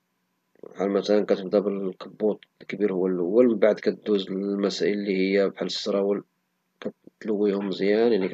عامة كتبدا بالكبوط الكبير هو لول او من بعد كدوز للمسائل اللي هي بحال السراول كتلويهم مزيان